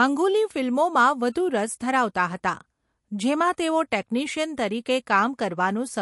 ગાંગુલી ફિલ્મોમાં વધુ રસ ધરાવતા હતા, જેમાં તેઓ ટેકનિશિયન તરીકે કામ કરવાનું